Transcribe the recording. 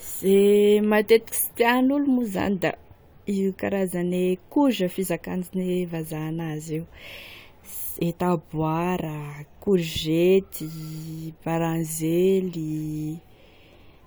Ze matetiky sy tian'olo moa zany da io karazane courge fizakane vazaha an'azy io, e taboara, courgette, baranzely,